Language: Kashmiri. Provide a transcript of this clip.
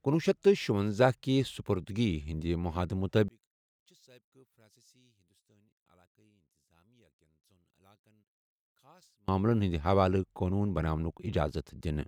کنوہ شیتھ تہٕ شُۄنزَہ کہِ سٗپٗردگی ہندِ محادٕ مُطٲبِق، چِھ سٲبِقہٕ فِرانٛسی ہِنٛدوستٲنۍ عَلاقٲیٖی اِنتِظٲمِیہ کٮ۪ن ژۄن عٔلاقَن خاص مامٕلن ہندِ حوالہٕ قونوٗن بَناونُک اِجازَت دِنہٕ۔